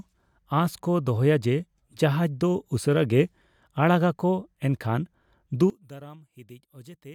ᱟᱸᱥ ᱠᱚ ᱫᱚᱦᱚᱭᱟ ᱡᱮ ᱡᱟᱦᱟᱡᱽ ᱫᱚ ᱩᱥᱟᱹᱨᱟ ᱜᱮ ᱟᱲᱟᱜᱟᱠᱚ, ᱮᱱᱠᱷᱟᱱ ᱫᱳᱜ ᱫᱟᱨᱟᱢ ᱦᱤᱸᱫᱤᱡ ᱚᱡᱮ ᱛᱮ